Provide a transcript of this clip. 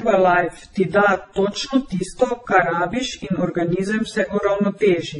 Herbalife ti da točno tisto, kar rabiš, in organizem se uravnoteži.